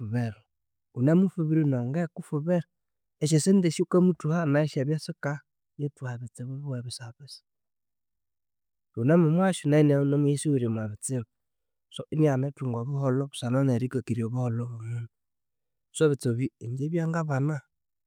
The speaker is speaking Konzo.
ekyifuviro wunamufuvira oyo nayi ngikufuvira esyasente syowukamuthuha nasyosyaba sikamuthuha ebitsimu biwebisabisa wunemumuhasyo nayo inaniwusiwerya omwa bitsibu so inaghana erithunga obuholho busana nerikakirya obuholhobuno. So ebitsibu ingye ebyangabana